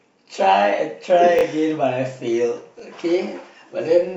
try and try again but I failed okay but then